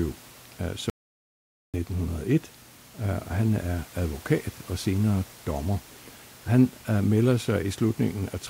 øh, som 1901. Øh, han er advokat og senere dommer. Han øh, melder sig i slutningen af